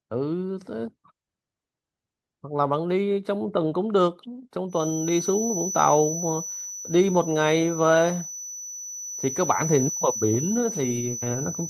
ừ thế. hoặc là bạn đi trong tuần cũng được trong tuần đi xuống Vũng Tàu mà đi một ngày về thì cơ bản thì nước mà biển á thì ờ, nó cũng chả khác